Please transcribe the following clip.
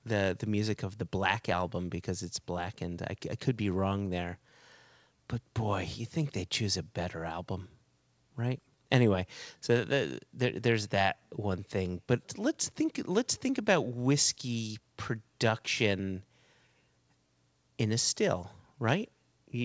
the the music of the Black album because it's blackened. I, I could be wrong there. But boy, you think they choose a better album, right? Anyway, so the, the, there's that one thing. But let's think. Let's think about whiskey production in a still, right? You